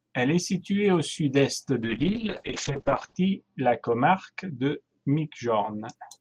Elle est située au sud-est de l'île et fait partie la comarque de Migjorn.